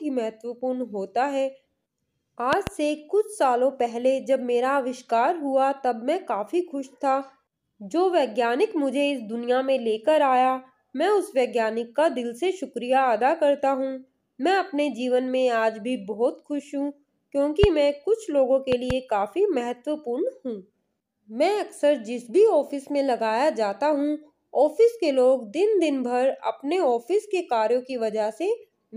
ही महत्वपूर्ण होता है आज से कुछ सालों पहले जब मेरा आविष्कार हुआ तब मैं काफ़ी खुश था जो वैज्ञानिक मुझे इस दुनिया में लेकर आया मैं उस वैज्ञानिक का दिल से शुक्रिया अदा करता हूँ मैं अपने जीवन में आज भी बहुत खुश हूँ क्योंकि मैं कुछ लोगों के लिए काफ़ी महत्वपूर्ण हूँ मैं अक्सर जिस भी ऑफिस में लगाया जाता हूँ ऑफिस के लोग दिन दिन भर अपने ऑफिस के कार्यों की वजह से